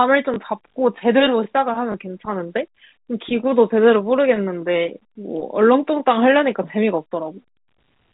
감을 좀 잡고 제대로 시작을 하면 괜찮은데? 기구도 제대로 모르겠는데, 뭐, 얼렁뚱땅 하려니까 재미가 없더라고.